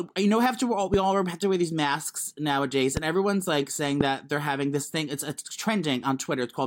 you know, have to, we all have to wear these masks nowadays, and everyone's like saying that they're having this thing. It's, it's trending on Twitter. It's called